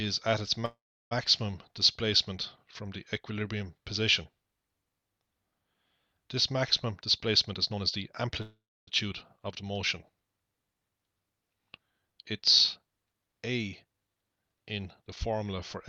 is at its maximum displacement from the equilibrium position. This maximum displacement is known as the amplitude of the motion. It's A in the formula for